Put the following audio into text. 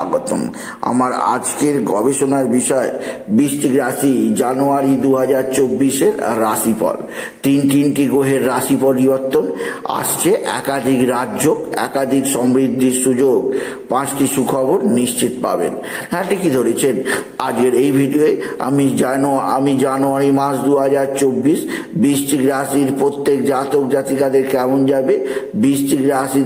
স্বাগতম আমার আজকের গবেষণার বিষয় বৃষ্টিক রাশি জানুয়ারি দু হাজার চব্বিশের রাশিফল তিন তিনটি গ্রহের রাশি পরিবর্তন আসছে একাধিক রাজযোগ একাধিক সমৃদ্ধির সুযোগ পাঁচটি সুখবর নিশ্চিত পাবেন হ্যাঁ ঠিকই ধরেছেন আজকের এই ভিডিওয়ে আমি জানো আমি জানুয়ারি মাস দু হাজার চব্বিশ বৃষ্টিক রাশির প্রত্যেক জাতক জাতিকাদের কেমন যাবে বৃষ্টিক রাশিদের